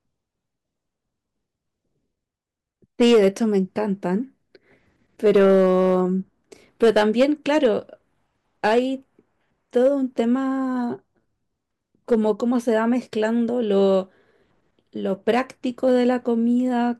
Sí, de hecho me encantan, pero, pero también, claro, hay todo un tema como cómo se va mezclando lo, lo práctico de la comida